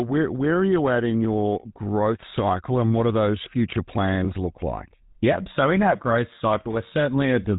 where where are you at in your growth cycle, and what do those future plans look like? Yep. So in our growth cycle, we're certainly a